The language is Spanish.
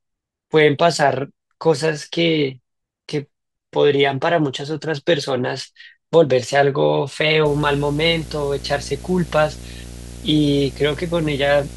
pueden pasar cosas que, que podrían para muchas otras personas volverse algo feo, un mal momento, echarse culpas. Y creo que con ella